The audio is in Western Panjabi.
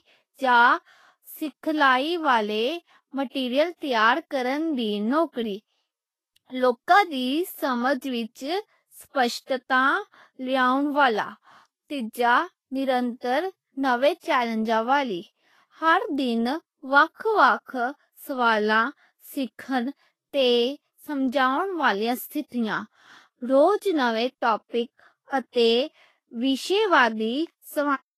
یا سکھلائی والے مٹیریل تیار کرن دی۔ سمجھ وچ سپشٹتاں لیاون والا۔ تیجا نِرتَر نویں چیلنجا والی، ہر دن وکھ وکھ سوالاں سکھن تے سمجھاون والے ستھتیاں، نویں ٹاپک اتے ویشے تے بھی سوال